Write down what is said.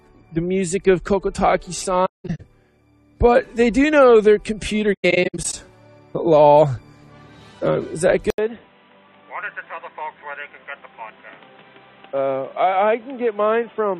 the music of Kokotaki san. But they do know their computer games. Lol. Uh, is that good? Wanted to tell the folks where they can get the podcast. Uh, I, I can get mine from